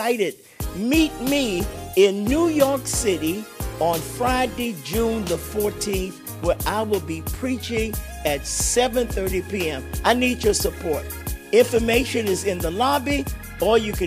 excited Meet me in New York City on Friday, June the 14th, where I will be preaching at 7:30 p.m. I need your support. Information is in the lobby or you can